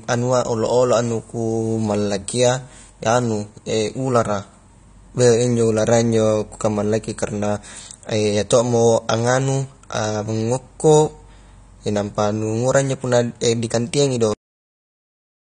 anua olo-oloa nu ku mallakia anu ulara injo ulara iya injo kukamallakki karna iya to mo anganu angokko, nampa nu ngura injo punna dikantiangi do,